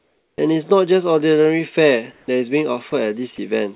and it is not just ordinary fare that is being offered at these events